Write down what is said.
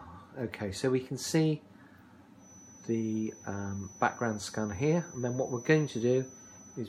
okay, so we can see the um, background scan here, and then what we're going to do is